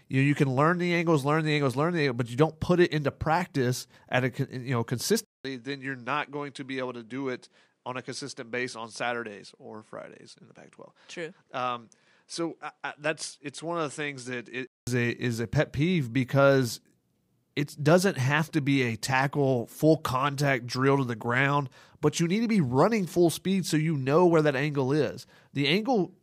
You know, you can learn the angles, learn the angles, learn the angles, but you don't put it into practice at a you know consistently, then you're not going to be able to do it on a consistent base on Saturdays or Fridays in the Pac-12. True. Um, so I, I, that's it's one of the things that is a is a pet peeve because it doesn't have to be a tackle, full contact drill to the ground, but you need to be running full speed so you know where that angle is. The angle